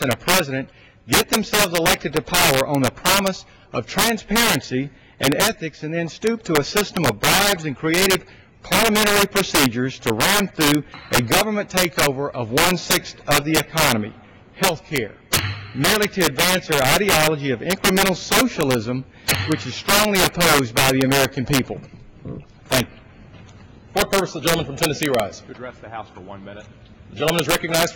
and a president get themselves elected to power on the promise of transparency and ethics and then stoop to a system of bribes and creative parliamentary procedures to ram through a government takeover of one-sixth of the economy, health care, merely to advance their ideology of incremental socialism, which is strongly opposed by the American people. Thank you what purpose the gentleman from Tennessee rise? To address the House for one minute. The gentleman is recognized